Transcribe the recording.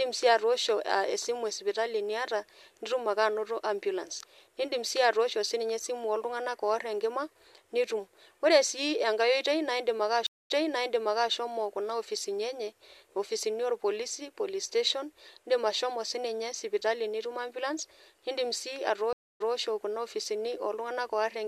indim sii atoosho esimu e sipitali niata , nindim si anoto ambulance . Indim sii atoosho enooltunganak ooar enkima nituma. Ore enkae oitoi naa indim ake ashomo kuna opisini enye, opisini orpolisi , police station indim ahomo sinye sipitali nitum ambulance , nindim sii atoosho kuna ofisini oltunganak oar